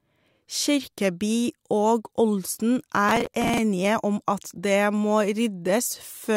Kirkeby og Olsen er enige om at det må ryddes